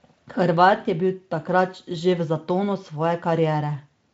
Hrvat je bil takrat že v zatonu svoje kariere.